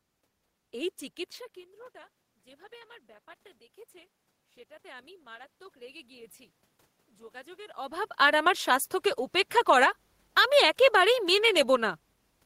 এই চিকিৎসা কেন্দ্রটা যেভাবে আমার ব্যাপারটা দেখেছে সেটাতে আমি মারাত্মক রেগে গিয়েছি। যোগাযোগের অভাব আর আমার স্বাস্থ্যকে উপেক্ষা করা আমি একেবারেই মেনে নেব না।